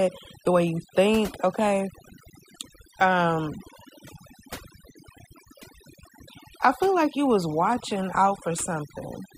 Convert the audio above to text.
the way you think okay um i feel like you was watching out for something